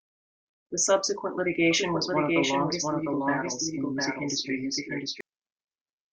The subsequent litigation was one of the longest legal battles in music industry history.